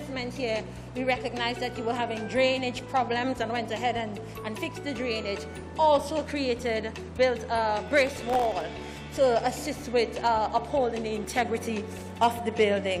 assessment here, we recognized that you were having drainage problems and went ahead and, and fixed the drainage. Also created, built a brace wall to assist with uh, upholding the integrity of the building.